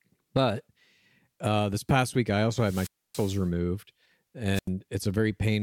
But uh, this past week, I also removed, and it's a very